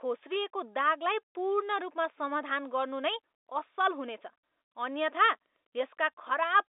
खोस्रिएको दागलाई पूर्ण रूपमा समाधान गर्नु नै असल हुनेछ, अन्यथा यसका खराब